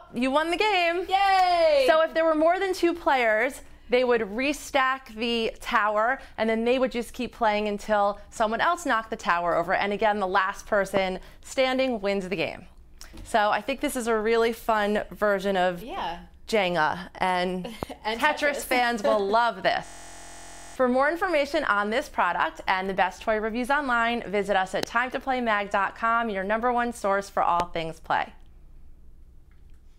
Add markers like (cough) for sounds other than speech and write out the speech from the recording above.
you won the game. Yay! So if there were more than two players, they would restack the tower and then they would just keep playing until someone else knocked the tower over. And again, the last person standing wins the game. So I think this is a really fun version of yeah. Jenga, and, (laughs) and Tetris, Tetris fans will love this. For more information on this product and the best toy reviews online, visit us at timetoplaymag.com, your number one source for all things play.